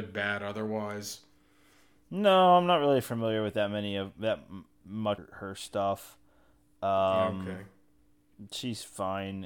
bad, otherwise? No, I'm not really familiar with that many of that much her her stuff. Um, okay. She's fine